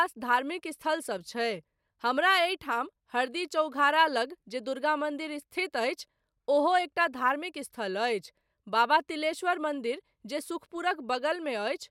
रास धार्मिक स्थलसब छै, हमरा एहिठाम हरदी चौघारा लग जे दुर्गा मन्दिर स्थित अछि, ओहो एकटा धार्मिक स्थल अछि, बाबा तिलेश्वर मन्दिर जे सुखपुरक बगलमे अछि